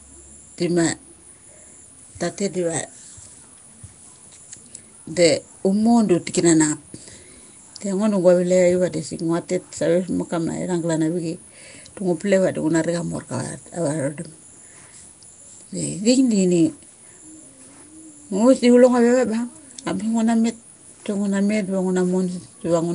tima tatet diva de umo dout tik kanana ngeth. Da ngo da gu valek achi vadi asik ngua tet save sama kama, ma ithang glan avi chai du ngu pa lek ia vadi ngu nari amorka avathodum. Da ithik di chini muchus do chule ngo ve bung, ambes ngu na met sa ngu na met ma ngu na met ma ngu na met vangu na mon sa ngu